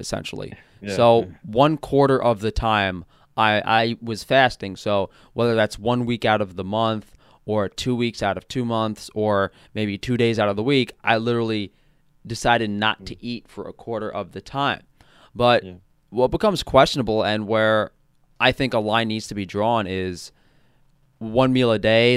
essentially so one quarter of the time I, I was fasting. So whether that's one week out of the month or two weeks out of two months or maybe two days out of the week, I literally decided not to mm. eat for a quarter of the time. But yeah. what becomes questionable and where I think a line needs to be drawn is one meal a day,